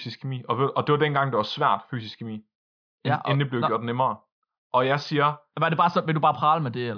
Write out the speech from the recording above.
fysisk kemi, og, og det var dengang, det var svært fysisk kemi. Ja, og, det blev det gjort nemmere. Og jeg siger... Var det bare så, vil du bare prale med det,